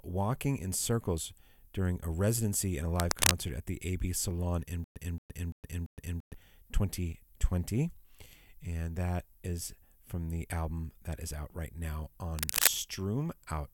Walking in Circles during a residency and a live concert at the AB Salon in 2020. And that is from the album that is out right now on Stroom out